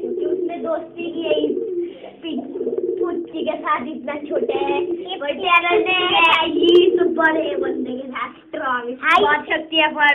क्योंकि उसने दोस्ती की है साथ इतना छोटे हैं ये सुपर है बंदे के साथ स्ट्रॉन्ग बहुत शक्ति है पर